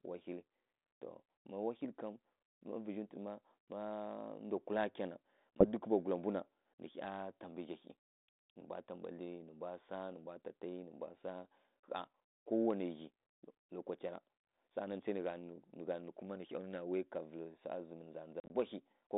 wahilǝ ma wahilǝ kam má vǝzhi tu mma má ndwa kul kya na duk mbwagula mbu na mbǝ ghya hyi naǝ mbwa ta bandli nǝ mbwa sa nǝ mbwa ta taiyi nǝ mbwa sa ƙha kowanai ghyi lokacira saˈa nan nǝ gha nǝ kuma nǝ ghya nǝ za ndza bwahyi ko